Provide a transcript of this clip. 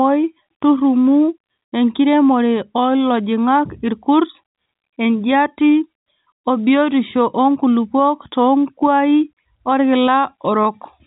turumu-enkiremore oo ilojing'ak, inkurt, ejiati, o biotisho oonkulupuok too nkuai orkila orok.